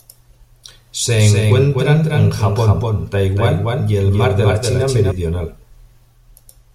Se encuentran en Japón, Taiwán y el Mar de la China Meridional.